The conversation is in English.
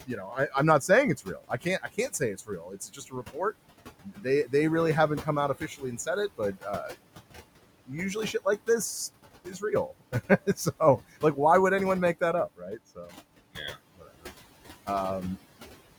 you know I, I'm not saying it's real. I can't I can't say it's real. It's just a report. They they really haven't come out officially and said it, but uh, usually shit like this is real. so like, why would anyone make that up, right? So yeah, whatever. Um,